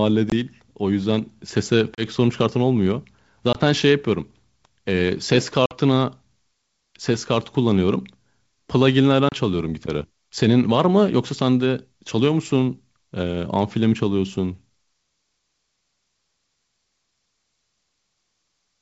mahalle değil. O yüzden sese pek sorun çıkartan olmuyor. Zaten şey yapıyorum. eee, ses kartına ses kartı kullanıyorum. Pluginlerden çalıyorum gitarı. Senin var mı? Yoksa sen de çalıyor musun? Eee amfiyle mi çalıyorsun?